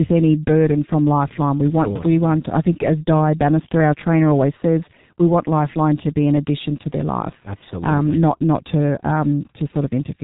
any burden from Lifeline. We of want, course. we want. I think, as Di Bannister, our trainer, always says, we want Lifeline to be an addition to their life, um, absolutely, um, not not to um, to sort of interfere